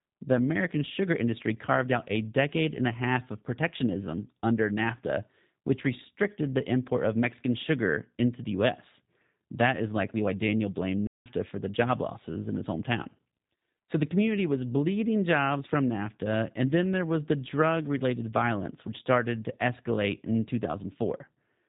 the American sugar industry carved out a decade and a half of protectionism under NAFTA, which restricted the import of Mexican sugar into the US. That is likely why Daniel blamed NAFTA for the job losses in his hometown. So the community was bleeding jobs from NAFTA, and then there was the drug related violence, which started to escalate in 2004.